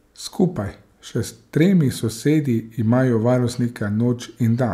Skupaj še s tremi sosedi imajo varnostnika noč in